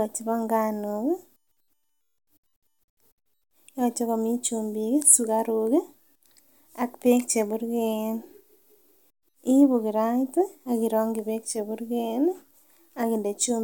chebo nganuk ih yoche komii chumbik ih, sukaruk ih ak beek cheburgeen, iibu kirait ih ak beek cheburgeen ih ak inde chumbik